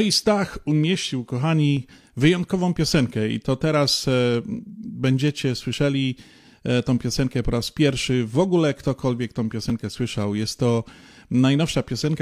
i Stach umieścił, kochani, wyjątkową piosenkę i to teraz e, będziecie słyszeli tą piosenkę po raz pierwszy. W ogóle ktokolwiek tą piosenkę słyszał. Jest to najnowsza piosenka,